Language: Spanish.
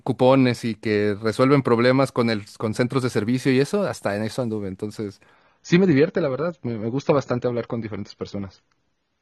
cupones y que resuelven problemas con el, con centros de servicio y eso, hasta en eso anduve. Entonces, sí me divierte, la verdad. Me, me gusta bastante hablar con diferentes personas.